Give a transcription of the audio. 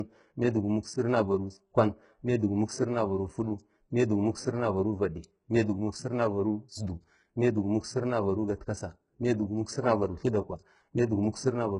miya dik gumuk sirin avaro kwan, miya dik gumuk sirin avaro fudu, miya dik gumuk sirin avaro vad, miya dik gumuk sirin avaro isdu, miya dik gumuk sirin avaro gatkasa, miyadik gumuk sirin avaro tladakwa, miya dik gumuk sirin avaro